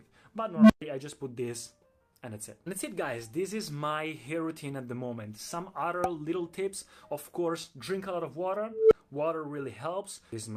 but normally i just put this and that's it. And that's it guys, this is my hair routine at the moment. Some other little tips, of course, drink a lot of water, water really helps. This is my